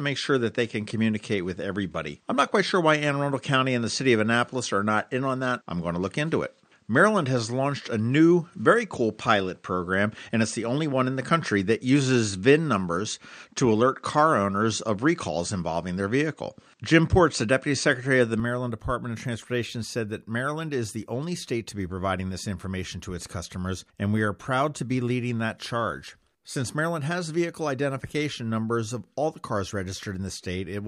make sure that they can communicate with everybody. I'm not quite sure why Anne Arundel County and the city of Annapolis are not in on that. I'm going to look into it. Maryland has launched a new, very cool pilot program, and it's the only one in the country that uses VIN numbers to alert car owners of recalls involving their vehicle. Jim Ports, the Deputy Secretary of the Maryland Department of Transportation, said that Maryland is the only state to be providing this information to its customers, and we are proud to be leading that charge. Since Maryland has vehicle identification numbers of all the cars registered in the state, it